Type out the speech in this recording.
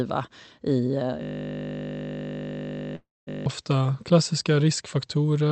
i eh, ofta klassiska riskfaktorer.